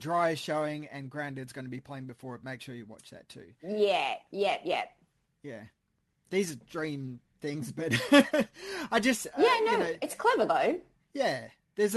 Dry is showing and Grounded's going to be playing before it. Make sure you watch that too. Yeah, yeah, yeah. Yeah. These are dream things, but I just. Uh, yeah, uh, no, you know, it's clever though. Yeah there's